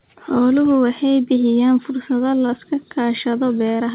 Xooluhu waxay bixiyaan fursado la iskaga kaashado beeraha.